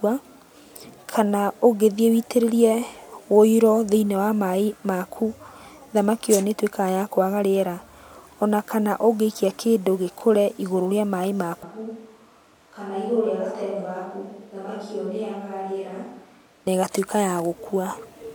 kana ũngĩthiĩ wĩitĩrĩrĩe wĩiro thĩiniĩ wa maĩ maku, thamaki ĩyo nĩĩtuĩkaga ya kwaga rĩera. Ona kana ũngĩikia kĩndũ gĩkũre igũrũ rĩa maĩ maku, kana igũrũ rĩa gatemu gaku, thamaki ĩyo nĩyagaga rĩera na ĩgatuĩka ya gũkua.